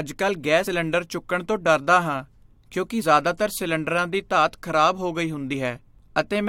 ਅੱਜ ਕੱਲ੍ਹ gas cylinder ਚੁੱਕਣ ਤੋਂ ਡਰਦਾ ਹਾਂ ਕਿਉਂਕਿ ਜ਼ਿਆਦਾਤਰ ਸਿਲੰਡਰਾਂ ਦੀ ਧਾਤ ਖ਼ਰਾਬ ਹੋ ਗਈ ਹੁੰਦੀ ਹੈ ਅਤੇ ਮੈਂ